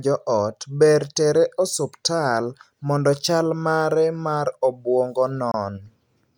joot, ber tere osiptal mondo chal mare mar obuongo non.